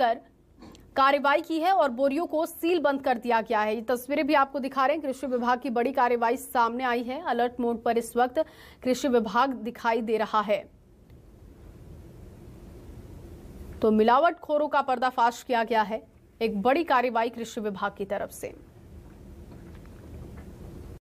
देकर कार्रवाई की है और बोरियों को सील बंद कर दिया गया है ये तस्वीरें भी आपको दिखा रहे हैं कृषि विभाग की बड़ी कार्रवाई सामने आई है अलर्ट मोड पर इस वक्त कृषि विभाग दिखाई दे रहा है तो मिलावट खोरों का पर्दाफाश किया गया है एक बड़ी कार्रवाई कृषि विभाग की तरफ से